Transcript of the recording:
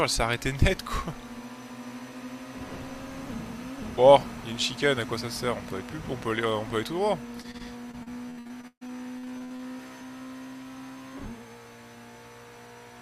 elle s'est arrêtée net, quoi. Oh il y a une chicane, à quoi ça sert On peut plus, on peut aller, euh, on peut aller tout droit.